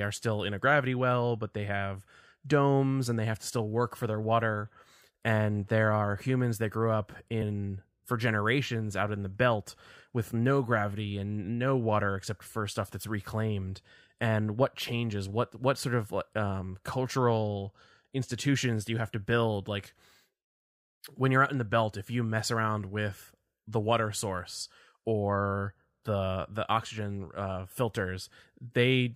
are still in a gravity well, but they have domes and they have to still work for their water. And there are humans that grew up in for generations out in the belt with no gravity and no water except for stuff that's reclaimed. And what changes? What what sort of um, cultural institutions do you have to build? Like when you're out in the belt, if you mess around with the water source or the the oxygen uh, filters, they